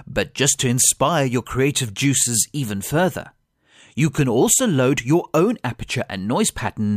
But just to inspire your creative juices even further, you can also load your own aperture and noise pattern,